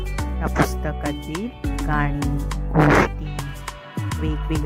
या पुस्तकातील गाणी गोष्टी वेगवेगळ्या